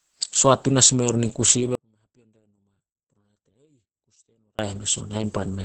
Soat tun as i merun in kus i ih berun raeh mes on. Hainpan